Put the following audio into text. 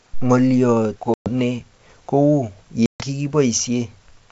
ng'oliot, keeu ko nee kou ye kikiboisie?